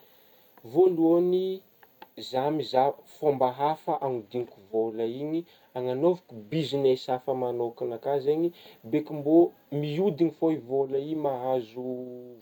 voalohagny zah mizaha fômba hafa agnodignako vôla igny anagnaovoko biznesy hafa manôkana ka zegny be ki mbô mihodigny fô vôla io mahazo